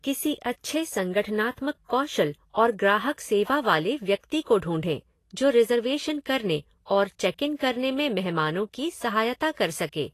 किसी अच्छे संगठनात्मक कौशल और ग्राहक सेवा वाले व्यक्ति को ढूंढें जो रिजर्वेशन करने और चेक इन करने में मेहमानों की सहायता कर सके।